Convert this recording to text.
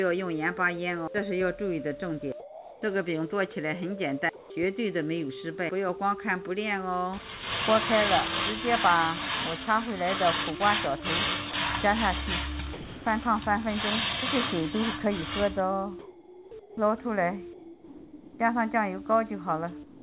要用盐巴腌哦，这是要注意的重点。这个饼做起来很简单，绝对的没有失败，不要光看不练哦。锅开了。直接把我掐回来的苦瓜小头加下去，翻烫三分钟，这些水都是可以喝的哦。捞出来，加上酱油膏就好了，